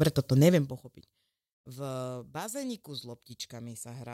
Dobre, toto neviem pochopiť. V bazéniku s loptičkami sa